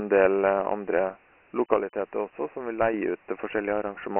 del andre lokaliteter også, som vi leier ut til forskjellige arrangement